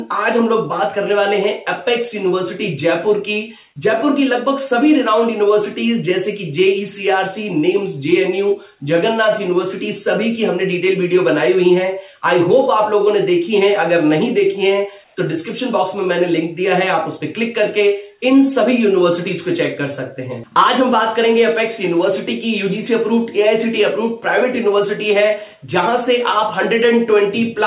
आज हम लोग बात करने वाले हैं अपेक्स यूनिवर्सिटी जयपुर की जयपुर की लगभग सभी रिनाउंड यूनिवर्सिटीज जैसे कि JECRC names JNU Jagannath university सभी की हमने डिटेल वीडियो बनाई हुई है आई होप आप लोगों ने देखी है अगर नहीं देखी है तो डिस्क्रिप्शन बॉक्स में मैंने लिंक दिया है आप उस पर क्लिक करके इन सभी यूनिवर्सिटीज को चेक कर सकते हैं आज हम बात करेंगे अपेक्स यूनिवर्सिटी की UGC approved AICTE approved private university है जहां से आप 120